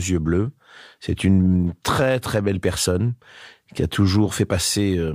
yeux bleus. C'est une très très belle personne qui a toujours fait passer